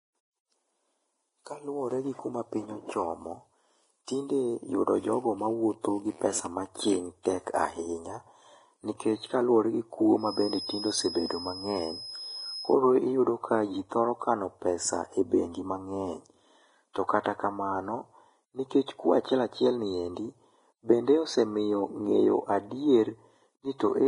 Kaluwore gi kuma piny ochomo, tinde yudo jogo mawuotho gi pesa maching tek ahinya, nikech kaluwore gi kwo mabende tinde osebedo mang'eny, koro iyudo ka ji thoro kano pesa e bengi mang'eny to kata kamano, nikech kuo achiel achiel niendi bende osemiyo ng'eyo adier ni to